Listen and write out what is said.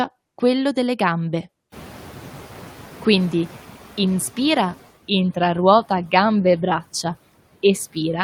quello delle gambe. Quindi inspira intraruota gambe e braccia, espira